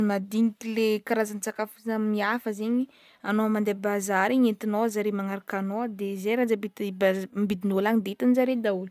madiniky le karazantsakafo samihafa zegny anao mandeha bazary igny entinao zare magnaraka anao de zay raha jiaby ambidin'ôlo agny de itan-jare daholo